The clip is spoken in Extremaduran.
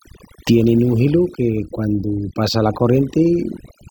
Tienin un hilu que quandu passa la corrienti